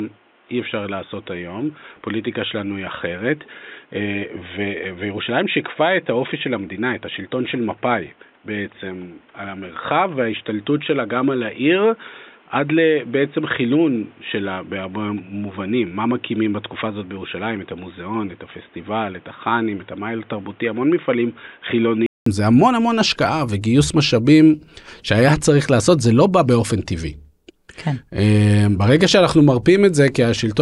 אי אפשר לעשות היום. פוליטיקה שלנו היא אחרת. אה, ו- וירושלים שיקפה את האופי של המדינה, את השלטון של מפא"י בעצם, על המרחב וההשתלטות שלה גם על העיר. עד לבעצם חילון שלה בהרבה מובנים. מה מקימים בתקופה הזאת בירושלים? את המוזיאון, את הפסטיבל, את החאנים, את המייל התרבותי, המון מפעלים חילוניים. זה המון המון השקעה וגיוס משאבים שהיה צריך לעשות, זה לא בא באופן טבעי. כן. אה, ברגע שאנחנו מרפים את זה, כי השלטון